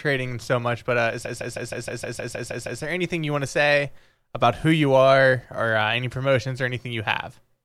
trading so much, but uh, is there anything you want to say about who you are or uh, any promotions or anything you have?